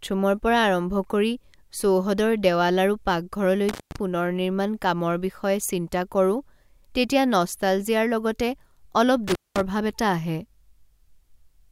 বাথৰুমৰ পৰা আৰম্ভ কৰি চৌহদৰ দেৱাল আৰু পাকঘৰলৈকে পুনৰ নিৰ্মাণ কামৰ বিষয়ে চিন্তা কৰোঁ তেতিয়া নষ্টালজিয়াৰ লগতে অলপ ভাব এটা আহে।